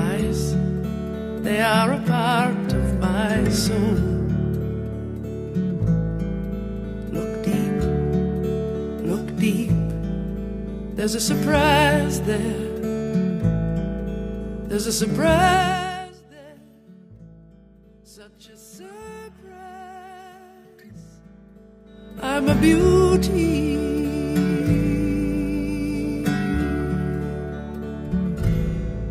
eyes, they are a part of my soul. Look deep, look deep, there's a surprise there. There's a surprise there, such a surprise i a beauty.